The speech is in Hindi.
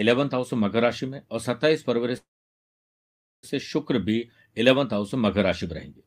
इलेवंथ हाउस मकर राशि में और सत्ताईस फरवरी से शुक्र भी इलेवंथ हाउस मकर राशि में रहेंगे प्रिय साथियों महीने